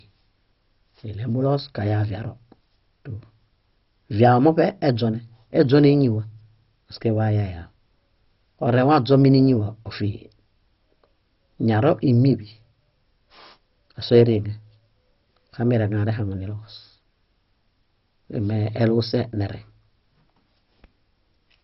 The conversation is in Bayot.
Niɭe buloos kaya viaro tú. Viao muṗe eźuone, eźuon éñiwa paske wayayaho. Orẽwa oźomi néñiwa ófihi: ñaro, ímieḃi asoiriŋe. Axamireŋ arehaŋuniloos. Íi meluse nereŋ.